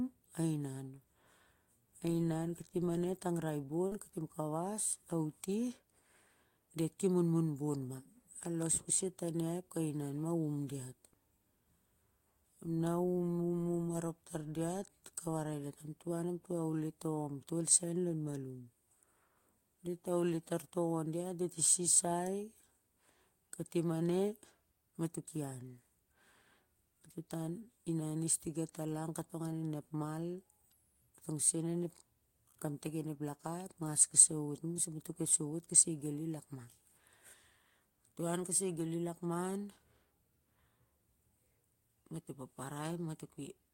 a inan a inan katim ane a tangrai bon katim kawas a utih diat ki munmun bon ma a los pasi a tan iai ap ka inan ma aum diat, na um, um arop tar diat ka warai diat ap toh inan ap toh awele toh omtol sailon malum diat awele tar toh on diat, diat isis sai katim a ne mato ki an matoh tan inan is tiga talang ka tong a nen ep mal an kaptiken ep lak ep ingas a digan kon sowot kasai gali an lakman kon sowot kasai gali an lakman ma toh an kasai gali an lakman matoh paparai ma toh ki